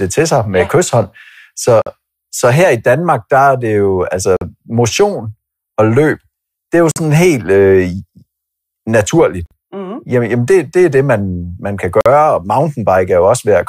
det til sig med ja. kysshånd. Så, så her i Danmark, der er det jo, altså, motion og løb, det er jo sådan helt øh, naturligt. Mm-hmm. Jamen, jamen det, det er det, man, man kan gøre, og mountainbike er jo også ved at